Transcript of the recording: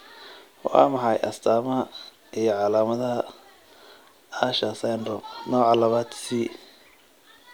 Waa maxay astamaha iyo calaamadaha Usher syndrome, nooca labaad C?